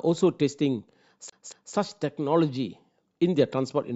also testing such technology in their transport